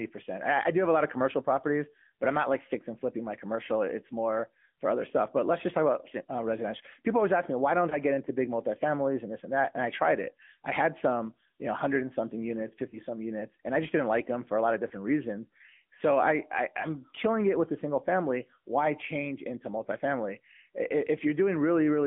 90%. I, I, do have a lot of commercial properties, but I'm not like fix and flipping my commercial. It's more for other stuff. But let's just talk about uh, residential. People always ask me, why don't get into big multifamilies and this and that? And I tried it. I had some, you know, 100 and something units, 50 some units, and I just didn't like them for a lot of different reasons. So I, I am killing it with the single family. Why change into multifamily? If you're doing really really